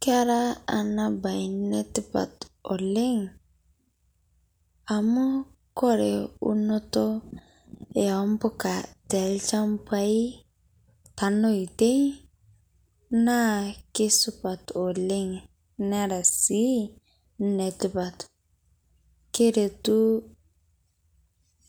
Era ena baye ene tipat oleng' amu kore eunoto o impuka toolchambai tena oitoi naa kesupat oleng', nera sii ene tipat. Keretu